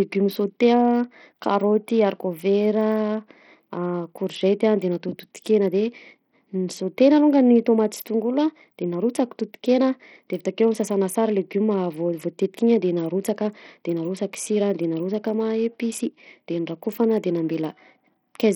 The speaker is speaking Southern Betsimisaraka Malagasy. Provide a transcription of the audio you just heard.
legume sauté karaoty, arikovera, korzety a, de natao totokena de nisautena longany ny tomaty sy tongolo a de narotsaky totokena de avy takeo sasana sara legume avy voatetika iny a de narotsaka de narosaky sira de narosaka ma epice de norakofana de nambela quinze